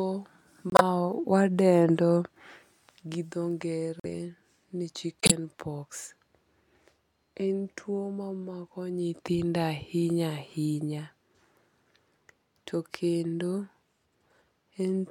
ma wadendo gi dho ngere ni chicken pox. En tuo mamako nyithindo ahinya ahinya. To kendo en